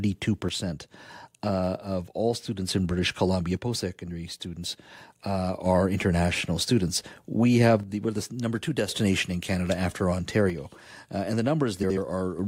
32% uh, of all students in British Columbia, post-secondary students, uh, are international students. We have the we're the number two destination in Canada after Ontario, uh, and the numbers there are